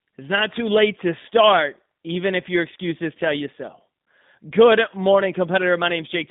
It's not too late to start, even if your excuses tell you so. Good morning, competitor. My name is Jake